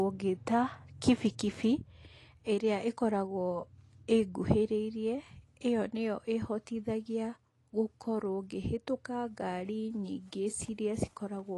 ngĩĩta kibikibi ĩrĩa ĩkoragwo ĩnguhĩrĩirie, ĩyo nĩyo ĩhotithagia gũkorwo ngĩhĩtũka ngari nyingĩ iria cikoragwo